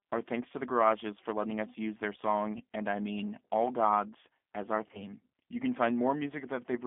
Our thanks to the Garages for letting us use their song, and I mean All Gods, as our theme. You can find more music that they've